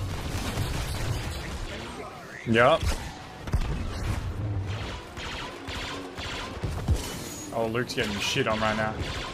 Yep. Oh, Luke's getting shit on right now.